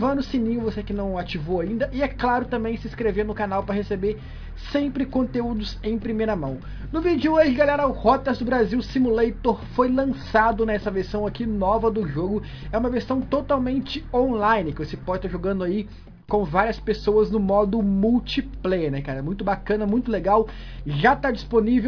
o sininho, você que não ativou ainda, e é claro também se inscrever no canal para receber sempre conteúdos em primeira mão. No vídeo de hoje, galera, o Rotas do Brasil Simulator foi lançado né essa versão aqui nova do jogo. É uma versão totalmente online, que você pode estar tá jogando aí com várias pessoas no modo multiplayer, né, cara? Muito bacana, muito legal. Já tá disponível,